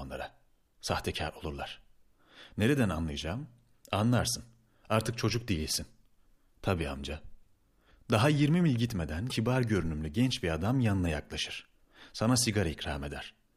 onlara.'' Sahtekar olurlar. Nereden anlayacağım? Anlarsın. Artık çocuk değilsin. Tabii amca. Daha 20 mil gitmeden kibar görünümlü genç bir adam yanına yaklaşır. Sana sigara ikram eder.